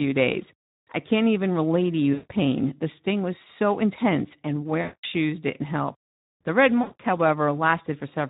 few days. I can't even relay to you pain. The sting was so intense, and wearing shoes didn't help. The red mark, however, lasted for several